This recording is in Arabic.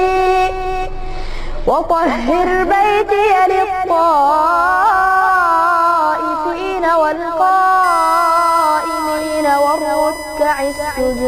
وطهر بيتي للطائفين والقائمين والركع